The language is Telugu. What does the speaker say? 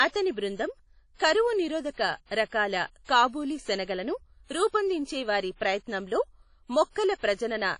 అతని బృందం కరువు నిరోధక రకాల కాబూలీ శనగలను రూపొందించే వారి ప్రయత్నంలో మొక్కల ప్రజనన